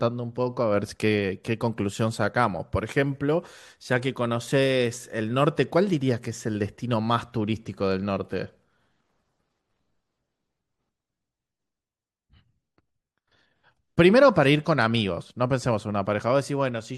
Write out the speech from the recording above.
contando un poco a ver qué, qué conclusión sacamos. Por ejemplo, ya que conoces el norte, ¿cuál dirías que es el destino más turístico del norte? Primero para ir con amigos, no pensemos en una pareja. Vos decís, bueno, si,